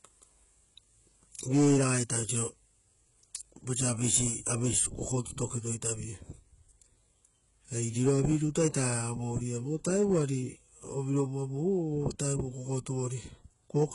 vigei raga ita oiso, vosa apeisi vutao ari ovirovu avu rutu ouvo vutaoo kokotu vori. Kokai